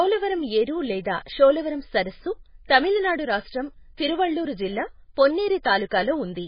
షోలవరం యేరు లేదా షోలవరం సరస్సు తమిళనాడు రాష్ట్రం, తిరువళ్లూరు జిల్లా, పొన్నేరి తాలూకాలో ఉంది.